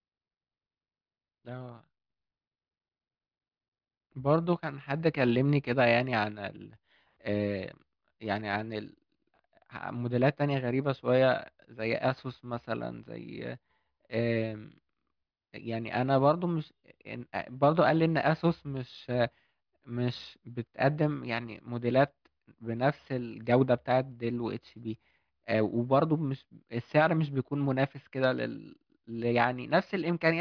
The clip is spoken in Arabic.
اه برضو كان حد كلمني كده يعني عن ال آه، يعني عن ال موديلات تانية غريبة شوية زي أسوس مثلا زي آم، يعني أنا برضو مش إن- آه، برضو قال لي إن أسوس مش مش بتقدم يعني موديلات بنفس الجودة بتاعت ديل و اتش بي آه، وبرضه مش السعر مش بيكون منافس كده لل ل- يعني نفس الإمكانيات